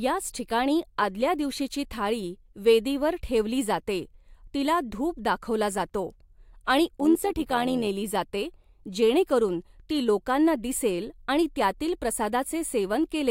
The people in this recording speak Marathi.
याच ठिकाणी आदल्या दिवशीची थाळी वेदीवर ठेवली जाते, तिला धूप दाखवला जातो, आणि उंच ठिकाणी नेली जाते जेणेकरून ती लोकांना दिसेल आणि त्यातील प्रसादाचे सेवन केले